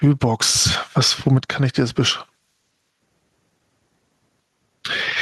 Kühlbox. Was, womit kann ich dir das besch